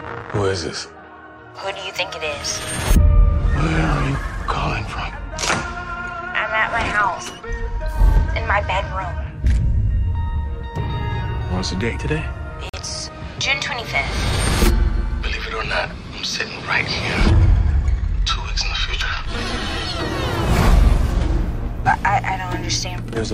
Who is this? Who do you think it is? Where are you calling from? I'm at my house. In my bedroom. What's the date today? It's June 25th. Believe it or not, I'm sitting right here. Two weeks in the future. I, I don't understand. There's a